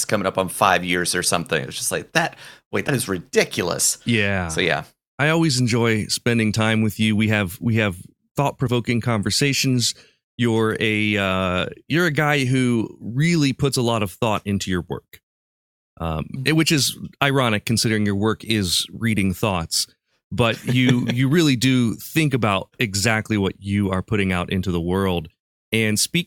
coming up on five years or something. It's just like that. Wait, that is ridiculous. Yeah. So, yeah. I always enjoy spending time with you. We have we have thought provoking conversations. You're a uh, you're a guy who really puts a lot of thought into your work, um, mm-hmm. which is ironic considering your work is reading thoughts but you you really do think about exactly what you are putting out into the world. And speaking